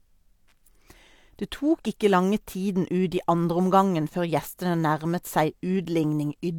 Det tok ikke lange tiden ut i andreomgangen før gjestene nærmet seg utlikning